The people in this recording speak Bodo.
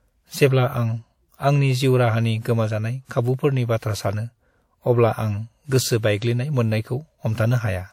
जेब्ला आं आंनि जिउ राहानि गोमाजानाय खाबुफोरनि बाथ्रा सानो अब्ला आं गोसो बायग्लिनाय मोन्नायखौ हमथानो हाया।